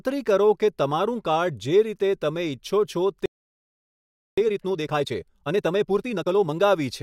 ખાતરી કરો કે તમારું કાર્ડ જે રીતે તમે ઇચ્છો છો તે રીતનું દેખાય છે, અને તમે પૂરતી નકલો મંગાવી